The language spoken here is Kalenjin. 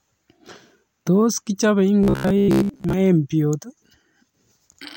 Tos kichobe ingoroik maembjot ?